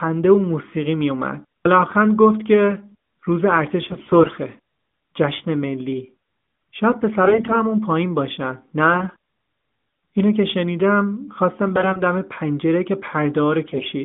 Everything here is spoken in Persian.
خنده و موسیقی می اومد لبخند گفت که روز ارتش سرخه جشن ملی شاید پسرای تو همون پایین باشن نه اینو که شنیدم خواستم برم دم پنجره که پرده رو کشید